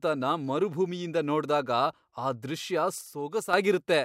ಮರುಭೂಮಿಯಿಂದ ನೋಡ್ದಾಗ ಆ ದೃಶ್ಯ ಸೊಗಸಾಗಿರತ್ತೆ.